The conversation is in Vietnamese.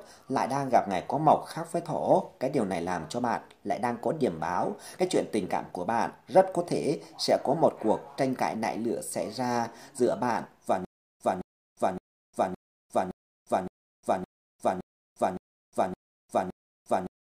lại đang gặp ngày có mộc khác với thổ. Cái điều này làm cho bạn lại đang có điểm báo. Cái chuyện tình cảm của bạn rất có thể sẽ có một cuộc tranh cãi nại lửa xảy ra giữa bạn và nửa